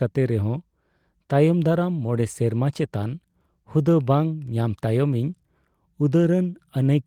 ᱠᱟᱛᱮ ᱨᱮᱦᱚᱸ ᱛᱟᱭᱚᱢ ᱫᱟᱨᱟᱢ ᱢᱚᱬᱮ ᱥᱮᱨᱢᱟ ᱪᱮᱛᱟᱱ ᱦᱩᱫᱟᱹ ᱵᱟᱝ ᱧᱟᱢ ᱛᱟᱭᱚᱢ ᱤᱧ ᱩᱫᱟᱹᱨᱟᱱ